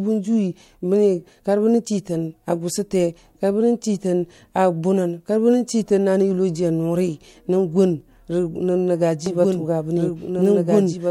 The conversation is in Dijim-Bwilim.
bən jʊwi, məni ka ri bənən chitən a gʊsʊte, kari bə chitən a bʊnən, kari bənən chitən nən yʊlo ji a nuri, nən gʊn nən nənga ji ba tʊbagəbəni, nən gʊn